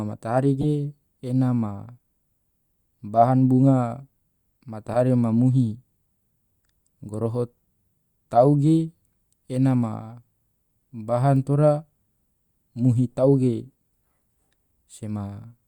matahari ge ena ma bahan bunga matahari ma muhi goroho tau ge ena ma bahan tora muhi tauge sema